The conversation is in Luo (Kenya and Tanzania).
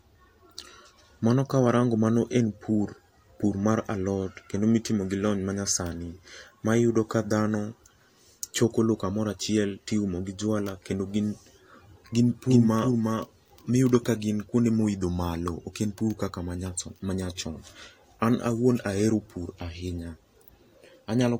Mano kawarango mano en pur, pur mar alot kendo mitimo gi lony manyasani ma iyudo ka dhano choko lowo kamoro achiel to iumo gi jwala. Gin pur ma iyudo ka gin kuonde ma oidho malo, ok en purc kaka manyachon cha. An awuon ahero pur ahinya. Anyalo